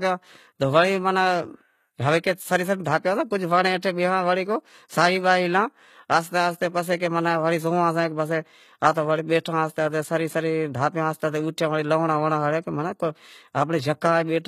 تو وڑے ماناں ہوے سری سری ڈھاپیاں سے تاں کجھ پانڑی ہیٹھ پیواں ورے کو ساہی باہی لاں۔ آہستے آہستے پسے وڑے زئوئاں سے پسے وڑے ہانتھ بیٹھا آہستے آہستے سری سری ڈھاپیا آہستے آہستے اوٹھیا وڑے لونڑا ہنڑیا ماناں کہ آپیں یکا آئے بیٹھا